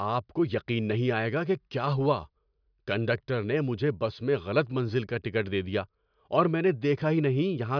آپ کو یقین نہیں آئے گا کہ کیا ہوا! کنڈکٹر نے مجھے بس میں غلط منزل کا ٹکٹ دے دیا، اور میں نے دیکھا ہی نہیں یہاں